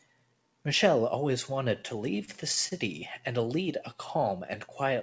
Michelle always wanted to leave the city and lead a calm and quiet